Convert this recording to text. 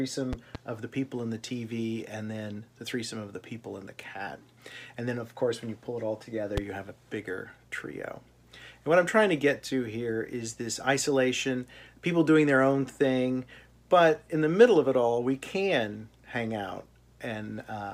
threesome of the people in the TV and then the threesome of the people in the cat. And then of course when you pull it all together you have a bigger trio. And what I'm trying to get to here is this isolation, people doing their own thing, but in the middle of it all we can hang out and um,